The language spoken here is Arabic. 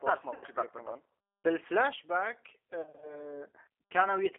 صار في الفلاش باك بالفلاش باك آه كانوا